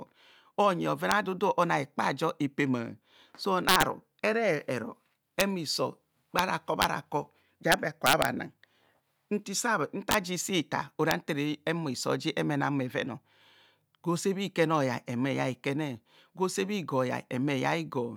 onyi bhoven a’ odudu onan ekpajo epema sonaru orero ehamo isor bharakor bharakor jabe aka bhana intaji ositar ora ntere humor isor ji emenan bhoven gwo se bhikene oyai ehumo eyai ikene gwo se bhigoroyai ehumo eyai igor